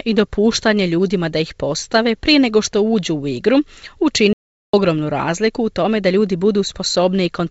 i dopuštanje ljudima da ih postave prije nego što uđu u igru učinit ogromnu razliku u tome da ljudi budu sposobni